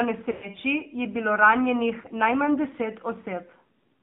nesreči je bilo ranjenih najmanj deset oseb.